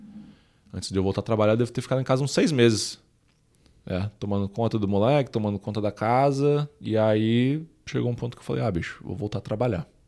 Antes de eu voltar a trabalhar, eu devo ter ficado em casa uns seis meses. É, tomando conta do moleque, tomando conta da casa. E aí chegou um ponto que eu falei, ah, bicho, vou voltar a trabalhar.